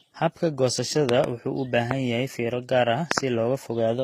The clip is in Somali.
Habka goosashada wuxuu u baahan yahay fiiro gaar ah si looga fogaado